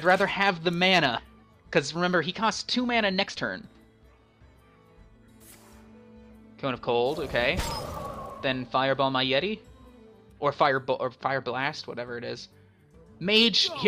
rather have the mana. Because remember, he costs 2 mana next turn. Cone of Cold, okay. Then Fireball my Yeti. Or Fire, or fire Blast, whatever it is. Mage